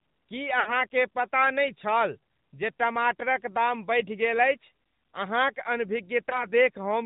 की अहाँकेँ पता नहि छल जे टमाटरक दाम बढ़ि गेल अछि? अहाँक अनभिज्ञता देखि हम